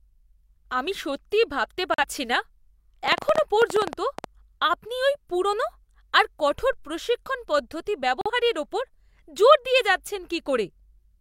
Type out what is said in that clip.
আমি সত্যি ভাবতে পারছি না এখনও পর্যন্ত আপনি ওই পুরনো আর কঠোর প্রশিক্ষণ পদ্ধতি ব্যবহারের ওপর জোর দিয়ে যাচ্ছেন কী করে!